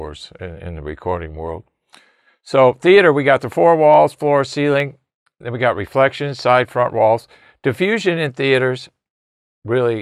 wars in, in, the recording world. So, theater, we got the four walls, floor, ceiling, then we got reflections, side, front walls. Diffusion in theaters, really